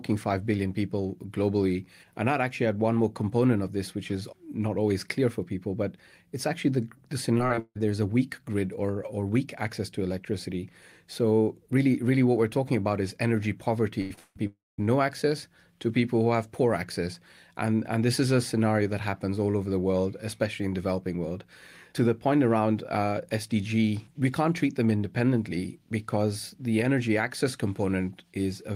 five billion people globally, and I'd actually add one more component of this, which is not always clear for people, but it's actually the the scenario where there's a weak grid or or weak access to electricity. So really, really, what we're talking about is energy poverty from people no access to people who have poor access, and and this is a scenario that happens all over the world, especially in developing world. To the point around uh, SDG, we can't treat them independently because the energy access component is a